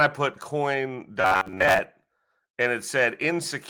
I put coin.net and it said